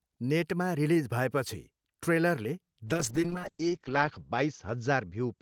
नेटमा रिलिज भएपछि ट्रेलरले दस दिनमा एक लाख बाइस हजार भ्यु